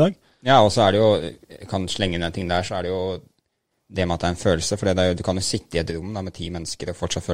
i dag. Ja, og så er det jo, jeg kan slenge inn en ting der, så er det jo det med at det er en følelse. For du kan jo sitte i et rom da, med ti mennesker og fortsatt